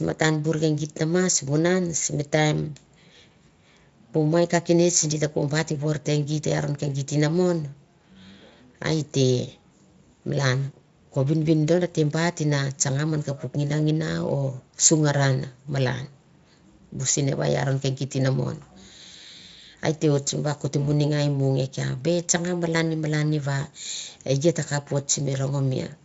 matan bure ko gita nama simi vunan simi taim bu mai ka kinetsi di ta ko bati vor git inmon a i te mran ko vivindon a te bati na tsana man ka puk nagina nginoun or sungaran malan bu sinevai i aron keia te git inamon a i tie otie sim vakoti mune ngai moh nge kia be tsanga malani malani va eie ta kap oh simi rongomia